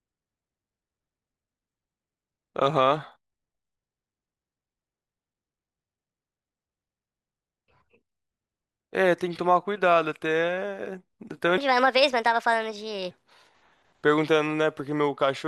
Aham. É, tem que tomar cuidado até até onde vai. Uma vez, mano, tava falando de perguntando, né, porque meu cachorro